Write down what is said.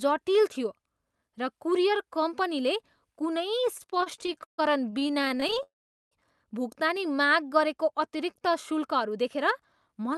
जटिल थियो, र कुरियर कम्पनीले कुनै स्पष्टीकरण बिना नै भुक्तानी माग गरेको अतिरिक्त शुल्कहरू देखेर